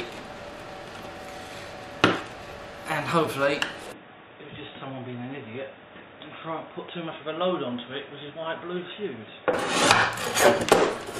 And hopefully just someone being an idiot and try and put too much of a load onto it, which is why it blew the fuse.